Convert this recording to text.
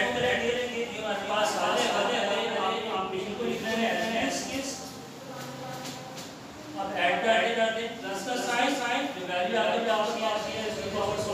इसको ऐड करेंगे तो ये हमारे पास आ जाएगा पहले आपने इक्वेशन को लिखना है एज इट इज अब ऐड कर दें प्लस का साइन जो वैल्यू आपके पास ये है थ्री रेस